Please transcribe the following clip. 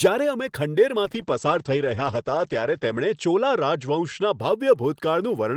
જ્યારે અમે ખંડેરમાંથી પસાર થઈ રહ્યા હતા ત્યારે તેમણે ચોલા રાજવંશના ભવ્ય ભૂતકાળનું